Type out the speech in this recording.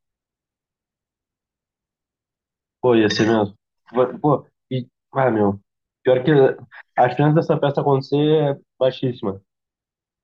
Pô, ia ser mesmo. Pô, e, ah, meu, pior que a chance dessa festa acontecer é baixíssima.